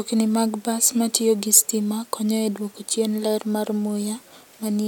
Mtokni mag bas matiyo gi stima konyo e dwoko chien ler mar muya manie